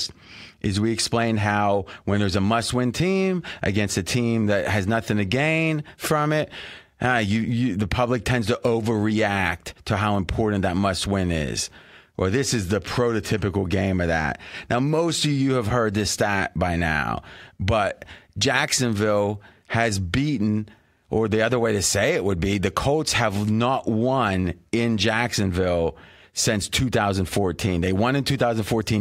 Is we explained how when there's a must-win team against a team that has nothing to gain from it, uh, you, you the public tends to overreact to how important that must-win is or this is the prototypical game of that. Now, most of you have heard this stat by now, but Jacksonville has beaten, or the other way to say it would be, the Colts have not won in Jacksonville since 2014. They won in 2014,